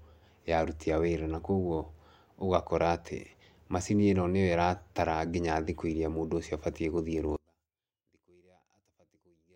ya aruti a wĩra. Ũguo ũgakora atĩ macini ĩyo nĩyo ĩratara nginya thikũ irĩa mũndũ ũcio abatiĩ gũthiĩ rũtha, thikũ irĩa atabatiĩ kũingĩra